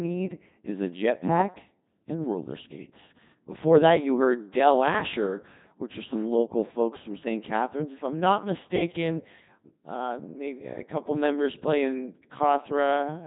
Need is a Jetpack and Roller Skates. Before that, you heard Dell Asher, which are some local folks from St. Catharines. If I'm not mistaken, uh, maybe a couple members playing Kothra.